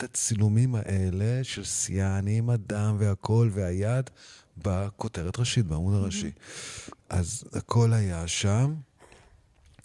הצילומים האלה של שיאנים, הדם והכל והיד בכותרת ראשית, בעמוד הראשי. אז הכל היה שם.